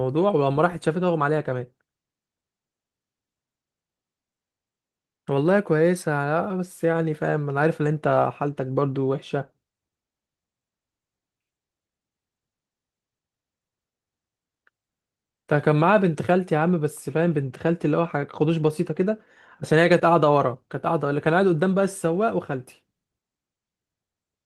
الموضوع ولما راحت شافتها اغمى عليها كمان والله كويسة آه، بس يعني فاهم انا عارف ان انت حالتك برضو وحشة ده كان معاه بنت خالتي يا عم بس فاهم بنت خالتي اللي هو حاجة خدوش بسيطة كده عشان هي كانت قاعدة ورا كانت قاعدة اللي كان قاعد قدام بقى السواق وخالتي